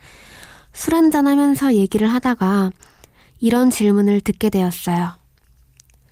술 한잔 하면서 얘기를 하다가 이런 질문을 듣게 되었어요.